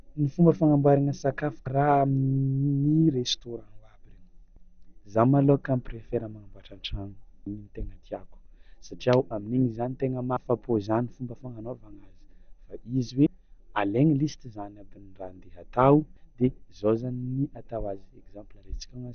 Ny fomba fagnamboarana sakafo kara amy restaurant aby regny zah malôha ka miprefera magnamboatra an-tragno igny no tegna tiàko, satria o amin'igny zany tegna mahapo zah ny tegna fagnanaovana azy, fa izy hoe alegny lista zany aby ny raha nde atao de zao zany atao azy exemple raisitsika hagnano